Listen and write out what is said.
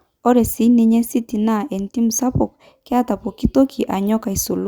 Ore sininye City na entim sapuk, Keta pokitoki anyok aisulu.